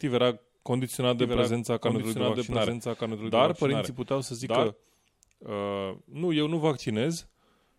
era condiționat de prezența carnetului de vaccinare. Dar părinții puteau să zică uh, nu, eu nu vaccinez